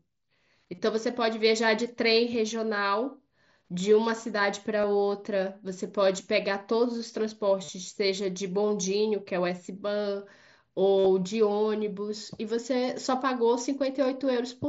Então você pode viajar de trem regional de uma cidade para outra, você pode pegar todos os transportes, seja de bondinho, que é o S-Bahn, ou de ônibus, e você só pagou 58 euros por